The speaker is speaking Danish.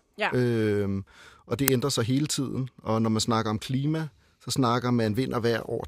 Ja. Øhm, og det ændrer sig hele tiden. Og når man snakker om klima, så snakker man vind og vejr over